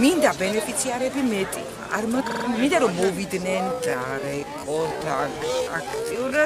მინდა ბენეფიციარები მეტი არ მაგ მინდა რომ მოვიდნენ დარეკოთ აქტიურად